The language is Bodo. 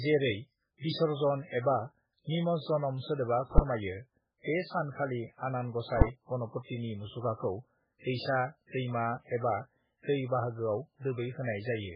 "जेरै 'विसर्जन' एबा 'निमज्जनम' सोदोबा फोरमायो, बे सान खालि आनान गसाय गणपतिनि मुसुखाखौ दैसा, दैमा एबा दै बाहागोआव दोबै होनाय जायो।"